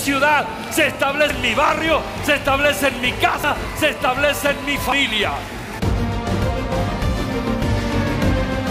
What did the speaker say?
ciudad, se establece en mi barrio, se establece en mi casa, se establece en mi familia.